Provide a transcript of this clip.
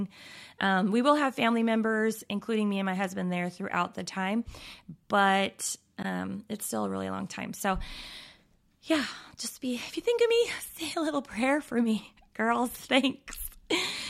um, we will have family members including me and my husband there throughout the time but um, it's still a really long time so yeah just be if you think of me say a little prayer for me girls thanks